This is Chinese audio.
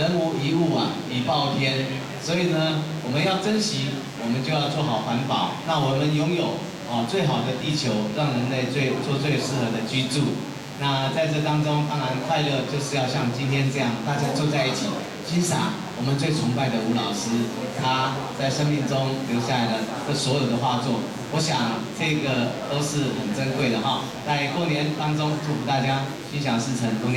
人无一物啊，以报天。”所以呢，我们要珍惜，我们就要做好环保。那我们拥有啊最好的地球，让人类最做最适合的居住。那在这当中，当然快乐就是要像今天这样，大家坐在一起。欣赏我们最崇拜的吴老师，他在生命中留下来的这所有的画作，我想这个都是很珍贵的哈。在过年当中，祝福大家心想事成，多年